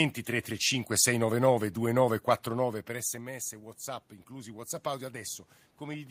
335 699 2949 per sms, whatsapp, inclusi whatsapp audio. Adesso, come vi